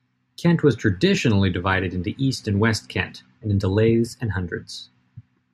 Kent was traditionally divided into East and West Kent, and into lathes and hundreds.